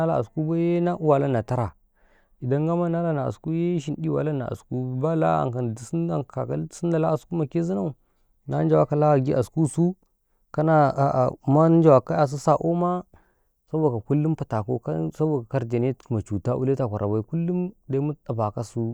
asku yee bayee, walun ni a tara, idan ga nalan asku yee, wali asku, idan, balaa, du sun kau, sun dal asku ma kezinau, nan Jawan ka la asku su, kana a'ah man jawa, ka a su sa komaa, saboda kullum fa ta kau, kar da ne tu macuta uletu a kwara bay kullum mu ɗafa kasu